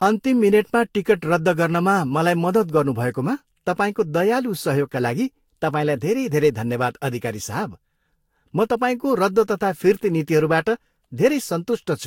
अन्तिम मिनेटमा टिकट रद्द गर्नमा मलाई मद्दत गनुभएकोमा तपाईँको दयालु सहयोगका लागि तपाईँलाई धेरै धेरै धन्यवाद अधिकारी साहब, म तपाईँको रद्द तथा फिर्ती नीतिहरूबाट धेरै सन्तुष्ट